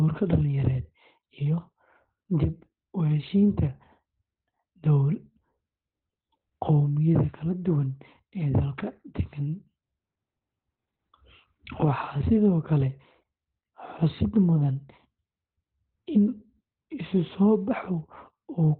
dhalinyarada iyo dib u heshiisiinta qowmiyadaha kala duwan ee dalka dega. Waxaa sidoo kale xusid mudan in isu soo baxu uu